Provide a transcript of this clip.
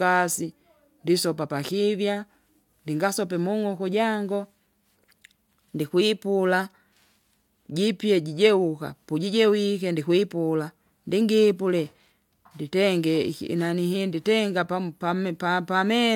ulukasi ndisopa pakivya. ndingasope mung'uku ijango ndikwipula, jipye jije jijeuka pojijewike ndikwipula, ndingipule nditenga ihi inanihii nditenga apamu- pami- pa- pamesa,